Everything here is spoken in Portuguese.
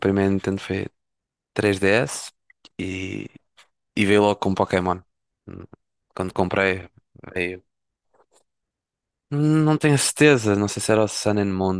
primeira Nintendo foi 3DS e, e veio logo com Pokémon. Hum, Quando comprei. veio Não tenho certeza, não sei se era o Sun and Moon,